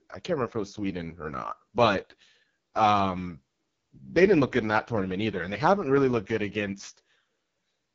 I can't remember if it was Sweden or not, but um, they didn't look good in that tournament either, and they haven't really looked good against